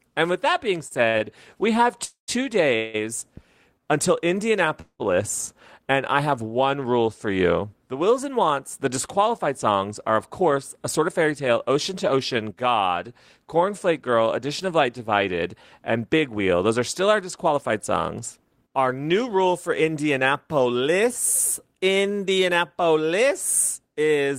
And with that being said, we have two days until Indianapolis, and I have one rule for you. The Wills and Wants, the disqualified songs, are of course A Sort of Fairy Tale, Ocean to Ocean, God, Cornflake Girl, Addition of Light Divided, and Big Wheel. Those are still our disqualified songs. Our new rule for Indianapolis, Indianapolis, is